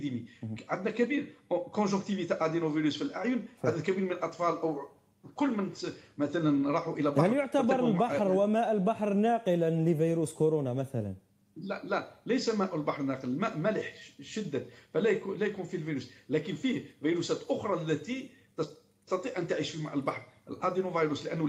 ايبيديمي عندنا كبير كونجونكتيفيت ادينوفيروس في الاعين عدد كبير من الاطفال او كل من مثلا راحوا الى يعني بحر هل يعتبر البحر وماء البحر ناقلا لفيروس كورونا مثلا؟ لا لا ليس ماء البحر ناقل الماء ملح شدة فلا يكون لا يكون فيه الفيروس لكن فيه فيروسات اخرى التي تستطيع ان تعيش في ماء البحر الادينو فيروس لانه